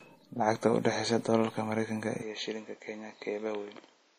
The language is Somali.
Lacagta u dhaxaysa dollarka Maraykanka iyo shilinka Kenya kee baa weyn?